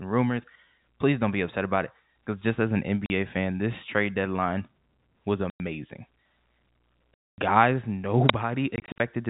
rumors. Please don't be upset about it because just as an NBA fan, this trade deadline was amazing. guys nobody expected to